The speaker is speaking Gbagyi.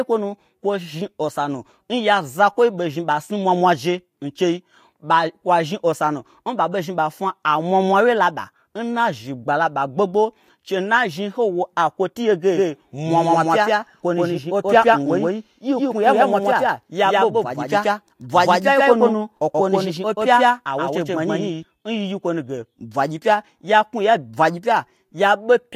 nkwonu kwo zhni osanu n yazakwoi ɓei zhni ɓai snu mwamwaje nchei kwo zhni osanu n ɓa ɓei zhni ɓa fnwa amwamwa wye laɓa nna zhigba laɓa gbogbo chenu na zhni howo akwo tuye ge mwamwa pya kwonu nu zhni opya n woi. Yi knwu ya n mwamwa pya yaɓe bwagyi pya, bwagyi pyai n kwonu okwonu zhni opya awo n chei gbmanyi yi n yi yi kwonu ge bwagyi pya. ya knwu ya n bwagyi pya yabe